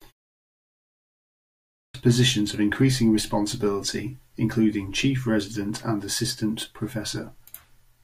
He to positions of increasing responsibility, including Chief Resident and Assistant professor.